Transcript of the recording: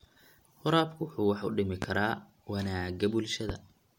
Waraabku wuxuu wax u dhimi karaa wanaagga bulshada.